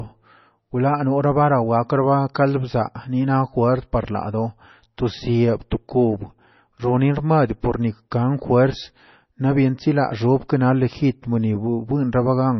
wlanorabara gakrba kalbza naꞌ juert parlado, tosieb to kob dori xmad pornikanjuers naꞌ byen chilatxob na lejitmni buunrabagan